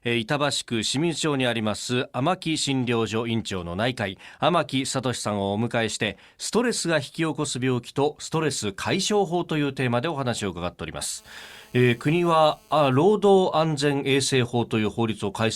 板橋区清水町にあります天木診療所院長の内会天木聡さんをお迎えしてストレスが引き起こす病気とストレス解消法というテーマでお話を伺っております、えー、国はあ労働安全衛生法という法律を改